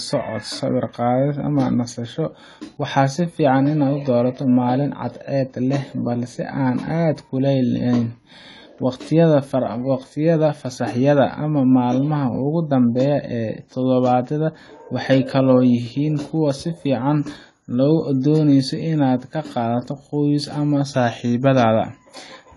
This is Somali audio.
socod, sawir qaadis, ama nasasho, waxaa fiican inaad doorato maalin cadceed leh balse aan aad u kululayn. Waqtiyada fasaxyada ama maalmaha ugu dambeeya ee toddobaadka waxay kaloo yihiin kuwa fiican haddii aad dooneyso inaad la qaadato qoyska ama saaxiibada.